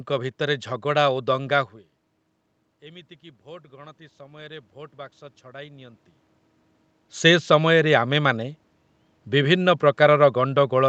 ଭିତରେ ଝଗଡ଼ା ଓ ଦଙ୍ଗା ହୁଏ, ଏମିତିକି ଭୋଟ ଗଣତି ସମୟରେ ଭୋଟ ବାକ୍ସ ଛଡ଼ାଇ ନିଅନ୍ତି । ସେ ସମୟରେ ଆମେମାନେ ବିଭିନ୍ନ ପ୍ରକାରର ଗଣ୍ଡଗୋଳର